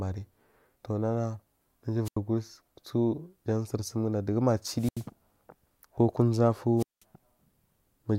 abari na, na a naja uviri guri su su jan suri sumguda dugu cidiyi kowo kunzafu